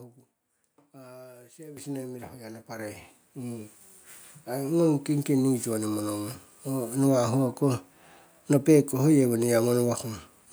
huku service ya mirahu nei naparei ai ngong kingking niingi tiwoning monongong, nawa' ho koh nepeko nawa' ho yewoning ya monowakong.